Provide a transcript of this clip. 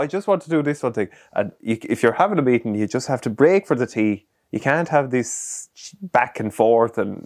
I just want to do this one thing." And you, if you're having a meeting, you just have to break for the tea. You can't have this back and forth and